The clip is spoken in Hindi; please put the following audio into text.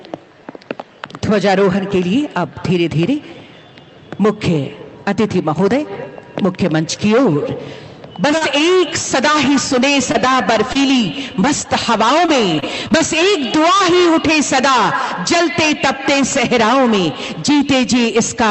ध्वजारोहण के लिए अब धीरे धीरे मुख्य अतिथि महोदय मुख्य मंच की ओर बस एक सदा ही सुने सदा बर्फीली मस्त हवाओं में बस एक दुआ ही उठे सदा जलते तपते सहराओं में जीते जी इसका